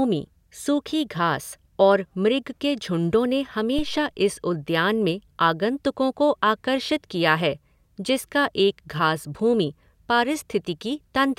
भूमि, सूखी घास और मृग के झुंडों ने हमेशा इस उद्यान में आगंतुकों को आकर्षित किया है जिसका एक घासभूमि पारिस्थितिकी तंत्र